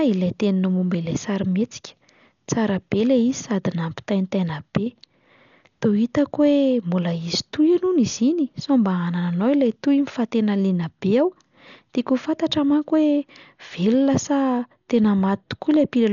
ilay teninao momba ilay sarimihetsika, tsara be ilay izy sady nampitaintaina be. Toa hitako hoe mbola hisy tohiny hono izy iny! Sao mba anananao ilay tohiny fa tena liana be aho? Tiako ho fantatra manko hoe velona sa tena maty tokoa ilay mpilalao